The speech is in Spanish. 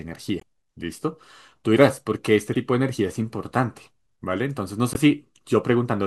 energía. ¿Listo? Tú dirás, ¿por qué este tipo de energía es importante? ¿Vale? Entonces, no sé si yo preguntándote